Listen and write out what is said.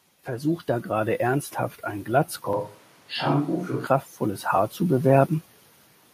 Versucht da gerade ernsthaft ein Glatzkopf, Shampoo für kraftvolles Haar zu bewerben?